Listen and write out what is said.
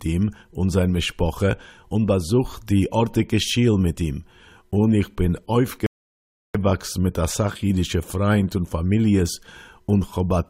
ihm und seinem Sprache und besucht die örtliche Schule mit ihm. Und ich bin aufgewachsen mit asachidischen Freund und Families und habe eine